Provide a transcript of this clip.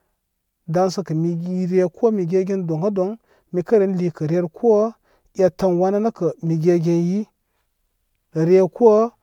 daŋsə kə mi ge ré kó mi ge gen doŋ adoŋ mikə ren likə rerkó bitən wanu nəkə mi gegen yi rékó